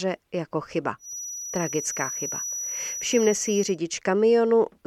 jako chyba. Tragická chyba. Všimne si ji řidič kamionu,